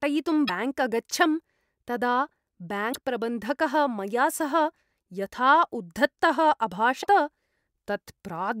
bank अगच्छं, तदा ब्याङ्क्प्रबन्धकः मया सह यथा उद्धतः अभाषत तत्